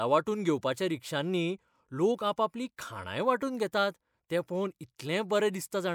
वांटून घेवपाच्या रिक्षांनी लोक आपापलीं खाणांय वांटून घेतात तें पळोवन इतलें बरें दिसता जाणा!